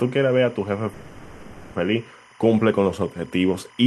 tú quieras ver a tu jefe feliz, cumple con los objetivos